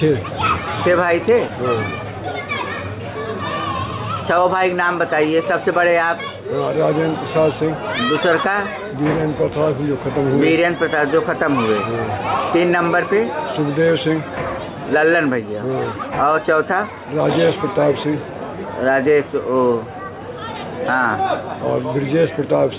छः छः भाई थे हाँ। छो भाई का नाम बताइए सबसे बड़े आप हाँ, राजेंद्र प्रसाद सिंह दूसर का वीरेंद्र प्रसाद सिंह जो खत्म हुए वीरेंद्र प्रसाद जो खत्म हुए हाँ। तीन नंबर पे सुखदेव सिंह लल्लन भैया और चौथा राजेश प्रताप सिंह राजेश ओ हाँ और ब्रजेश प्रताप